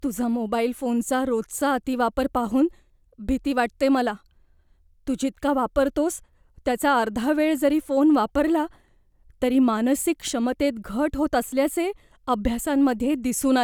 तुझा मोबाईल फोनचा रोजचा अतिवापर पाहून भीती वाटते मला. तू जितका वापरतोस त्याचा अर्धा वेळ जरी फोन वापरला तरी मानसिक क्षमतेत घट होत असल्याचे अभ्यासांमध्ये दिसून